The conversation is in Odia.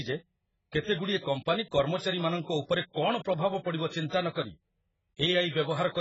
ଯେ କେତେଗୁଡ଼ିଏ କମ୍ପାନୀ କର୍ମଚାରୀମାନଙ୍କ ଉପରେ କ'ଣ ପ୍ରଭାବ ପଡ଼ିବ ଚିନ୍ତା ନକରି, ଏ.ଆଇ. ବ୍ୟବହାର